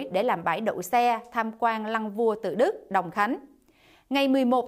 để làm bãi đậu xe tham quan lăng vua Tự Đức Đồng Khánh. Ngày 11